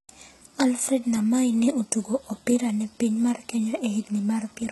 Alfred Namai ne otugo opira ne piny mar Kenya e higni mag piero